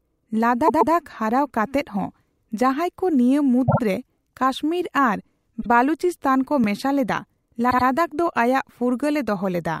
ᱞᱟᱫᱟᱠᱷ ᱦᱟᱨᱟᱣ ᱠᱟᱛᱮᱫ ᱦᱚᱸ, ᱡᱟᱦᱟᱸᱭ ᱠᱚ ᱱᱤᱭᱟᱹ ᱢᱩᱫᱽ ᱨᱮ ᱠᱟᱥᱢᱤᱨ ᱟᱨ ᱵᱟᱞᱴᱤᱥᱛᱷᱟᱱ ᱠᱚ ᱢᱮᱥᱟ ᱞᱮᱫᱟ, ᱞᱟᱫᱟᱠᱷ ᱫᱚ ᱟᱭᱟᱜ ᱯᱷᱩᱨᱜᱟᱹᱞ ᱮ ᱫᱚᱦᱚ ᱞᱮᱫᱟ ᱾